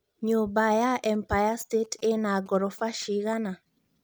nyũmba ya empire state ĩna ngoroba cigana